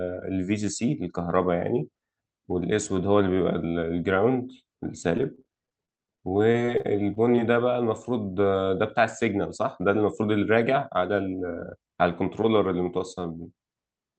الفي جي سي الكهرباء يعني والاسود هو اللي بيبقى ال- الجراوند السالب والبني ده بقى المفروض آه، ده بتاع السيجنال صح ده المفروض اللي راجع على على الكنترولر اللي متوصل بيه